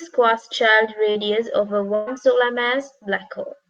Schwarzschild radius of a one solar mass black hole.